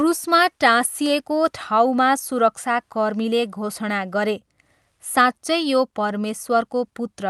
क्रुसमा टाँसिएको ठाउँमा सुरक्षाकर्मीले घोषणा गरे, 'साँच्चै यो परमेश्वरको पुत्र